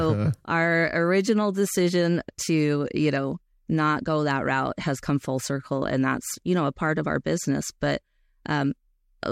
so our original decision to, you know, not go that route has come full circle and that's, you know, a part of our business, but um,